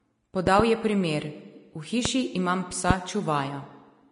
Podal je primer: "V hiši imam psa čuvaja.